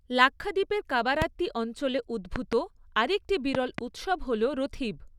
লাক্ষাদ্বীপের কাবারাত্তি অঞ্চলে উদ্ভূত আরেকটি বিরল উৎসব হল রথীব।